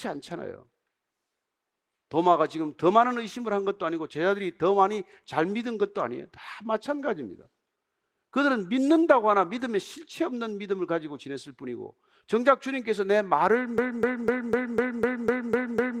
않잖아요. 도마가 지금 더 많은 의심을 한 것도 아니고 제자들이 더 많이 잘 믿은 것도 아니에요. 다 마찬가지입니다. 그들은 믿는다고 하나 믿음에 실체 없는 믿음을 가지고 지냈을 뿐이고 정작 주님께서 내 말을